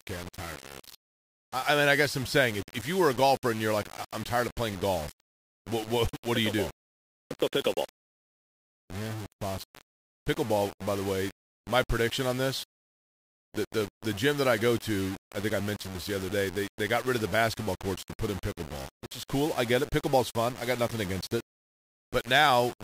okay, I'm tired of this. I, I, mean, I guess I'm saying if, if you were a golfer and you're like, I'm tired of playing golf. What what what do you do? Let's go pickleball. Yeah, that's possible. Pickleball, by the way, my prediction on this the, the the gym that I go to, I think I mentioned this the other day. They they got rid of the basketball courts to put in pickleball, which is cool. I get it. Pickleball's fun. I got nothing against it. But now